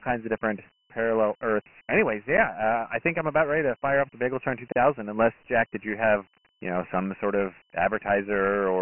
kinds of different parallel Earths. Anyways, yeah, uh, I think I'm about ready to fire up the Bageltron 2000. Unless, Jack, did you have you know, some sort of advertiser